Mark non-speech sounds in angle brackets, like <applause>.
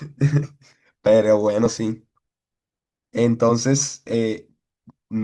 <laughs> Pero bueno, sí. Entonces, eh, me